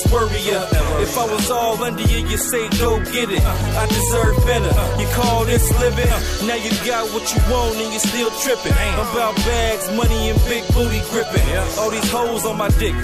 worry ya. If I was all under you, you say go get it. I deserve better. You call this living? Now you got what you want and you still tripping. i about bags, money, and big booty gripping. All these hoes on my dick,